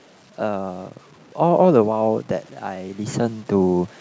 uh all all the while that I listen to